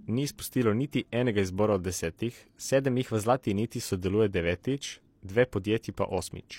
ni izpustilo niti enega izbora od desetih, sedem jih v Zlati niti sodeluje devetič, dve podjetji pa osmič.